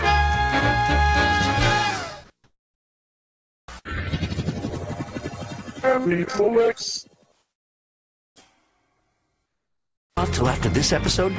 Netflix. Not till after this episode,